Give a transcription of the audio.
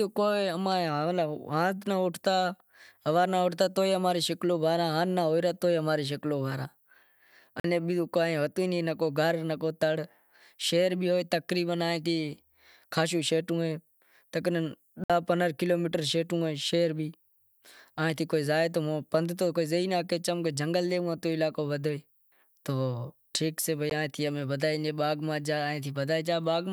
کوئی شہر بھی ہوئے خاشو شیٹو ہوئے۔ شہر بھی داہ پندرانہں کلومیٹر شیٹو ہوئے پندہ تو کوئی جائی ناں چمکہ جنگل روں ہتو علائقو بدہو، ٹھیک سے امیں بدہا ئے گیا باغ